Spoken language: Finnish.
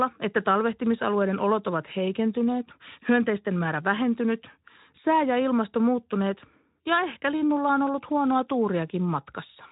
että talvehtimisalueiden olot ovat heikentyneet, hyönteisten määrä vähentynyt, sää ja ilmasto muuttuneet ja ehkä linnulla on ollut huonoa tuuriakin matkassa.